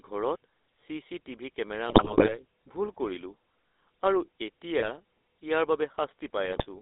ঘৰত C. C. TV camera নলগাই ভুল কৰিলোঁ আৰু এতিয়া ইয়াৰ বাবে শাস্তি পাই আছোঁ।